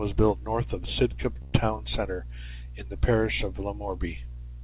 was built north of Sidcup town centre in the parish of Lamorbey.